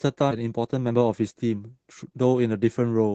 Tan an important member of his team should though in a different role